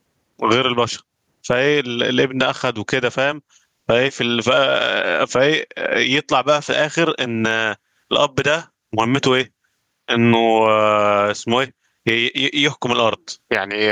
غير البشر فايه ال- الابن اخد وكده فاهم فايه في ال... فا- فايه يطلع بقى في الاخر ان آه، الاب ده مهمته ايه انه آه، اسمه ايه ي- ي- يحكم الارض يعني